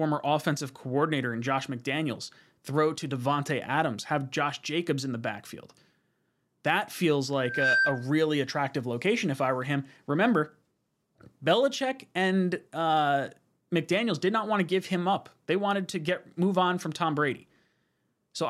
former offensive coordinator in Josh McDaniels? Throw to Davante Adams? Have Josh Jacobs in the backfield? That feels like a, a really attractive location if I were him. Remember, Belichick and uh, McDaniels did not want to give him up. They wanted to get move on from Tom Brady. So